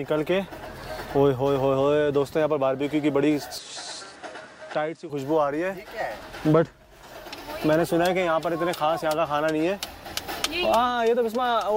निकल के ओए होए होए होए दोस्तों यहाँ पर बारबेक्यू की बड़ी टाइट सी खुशबू आ रही है बट मैंने सुना है कि यहाँ पर इतने ख़ास यहाँ का खाना नहीं है हाँ ये तो बिस्मा वो